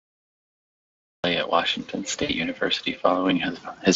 play at Washington State University, following his